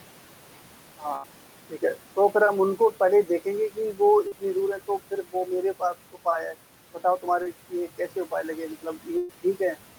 हाँ ठीक है तो फिर हम उनको पहले देखेंगे कि वो इतनी दूर है तो फिर वो मेरे पास उपाय है बताओ तुम्हारे ये कैसे उपाय लगे मतलब ये ठीक है